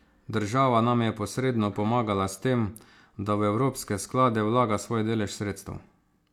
Država nam je posredno pomagala s tem, da v evropske sklade vlaga svoj delež sredstev.